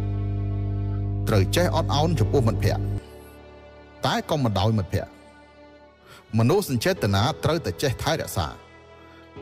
ត្រូវចេះអត់ឱនចំពោះមិត្តភក្តិតែកុំបណ្ដោយមិត្តភក្តិមនុស្សចេតនាត្រូវតែចេះថែរក្សា